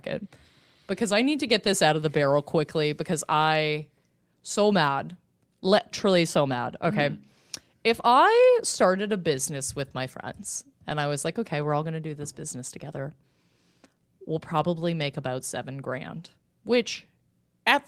second because I need to get this out of the barrel quickly because I so mad, literally so mad. Okay. Mm. If I started a business with my friends and I was like, okay, we're all going to do this business together, we'll probably make about seven grand, which at